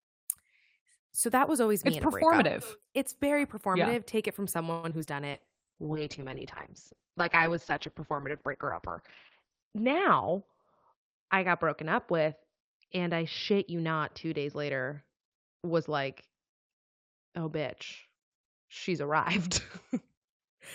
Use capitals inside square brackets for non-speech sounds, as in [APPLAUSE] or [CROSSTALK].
So that was always me. It's performative. It's very performative. Yeah. Take it from someone who's done it way too many times. Like I was such a performative breaker upper. Now I got broken up with, and I shit you not, two days later was like, oh, bitch, she's arrived. [LAUGHS]